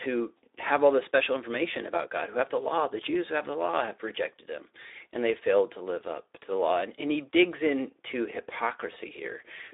who have all this special information about God, who have the law, the Jews who have the law have rejected Him, and they've failed to live up to the law. And, and he digs into hypocrisy here.